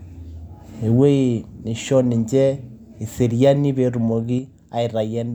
Ewueji neisho ninche eseriani pee etumoki aitayu